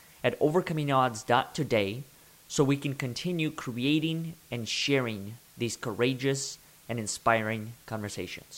at overcomingodds.today so we can continue creating and sharing these courageous and inspiring conversations.